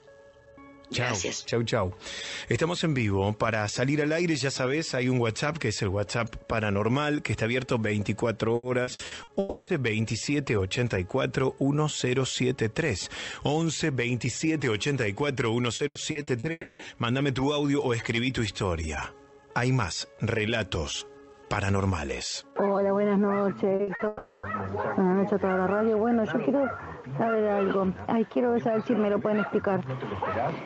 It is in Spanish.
Chau, Chau, chau. Estamos en vivo. Para salir al aire, ya sabes, hay un WhatsApp que es el WhatsApp Paranormal, que está abierto 24 horas, 11 27 84 1073. 11 27 84 1073. Mándame tu audio o escribí tu historia. Hay más relatos paranormales. Hola, buenas noches, Héctor. Buenas noches a toda la radio. Bueno, yo quiero saber algo. Ay, quiero saber si me lo pueden explicar.